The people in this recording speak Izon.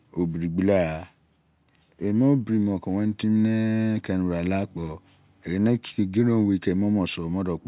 owobiri gbeleqha omo orimo ka wene timi kemi brala kpo keme ke emomo